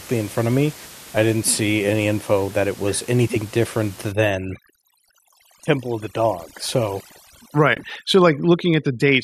in front of me. I didn't see any info that it was anything different than Temple of the Dog. So Right. So like looking at the dates,